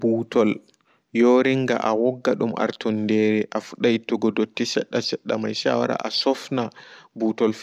ɓuutol yoringa a wogga ɗum artundere a fuɗɗa ittigo dotti sedda sedda mai se awara asofna ɓutol